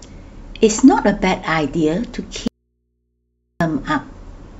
it's not A bad idea to keep momentum up